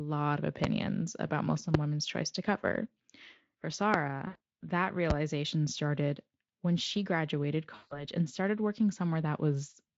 lot of opinions about Muslim women's choice to cover. For Sarah, that realization started when she graduated college and started working somewhere that was